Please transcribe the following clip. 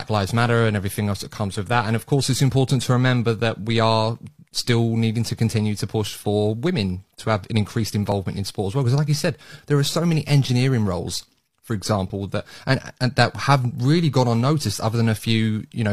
Lives Matter and everything else that comes with that. And of course, it's important to remember that we are still needing to continue to push for women to have an increased involvement in sport as well. Because, like you said, there are so many engineering roles for example, that and, and that have really gone unnoticed, other than a few, you know,